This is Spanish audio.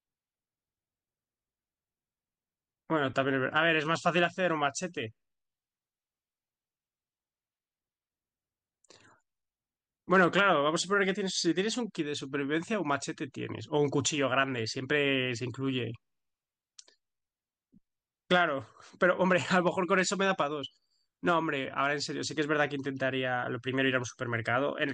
Bueno, también, es ver- a ver, es más fácil hacer un machete. Bueno, claro, vamos a poner que tienes, si tienes un kit de supervivencia, un machete tienes, o un cuchillo grande, siempre se incluye. Claro, pero hombre, a lo mejor con eso me da para dos. No, hombre, ahora en serio, sí que es verdad que intentaría lo primero ir a un supermercado. En,